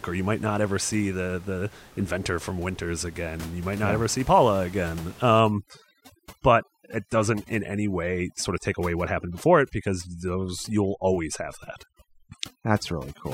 or you might not ever see the the inventor from Winters again. You might not yeah. ever see Paula again. Um, but it doesn't in any way sort of take away what happened before it because those you'll always have that. That's really cool.